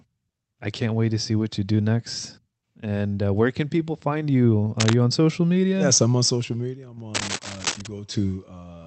I can't wait to see what you do next. And uh, where can people find you? Are you on social media? Yes, I'm on social media. I'm on, uh, if you go to uh,